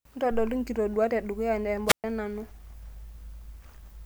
ntodolu nkitoduat e dukuya tembata nanu